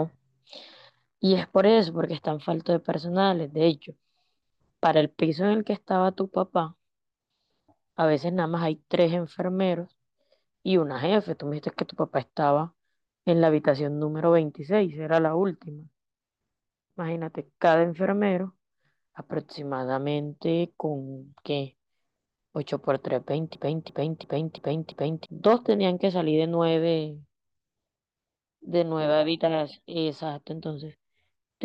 Y es por eso, porque están faltos de personales. De hecho, para el piso en el que estaba tu papá, a veces nada más hay tres enfermeros y una jefe. Tú me dijiste que tu papá estaba en la habitación número veintiséis era la última. Imagínate, cada enfermero aproximadamente con, ¿qué? ocho por tres veinticuatro Dos tenían que salir de nueve, de nueve habitaciones. Exacto, entonces.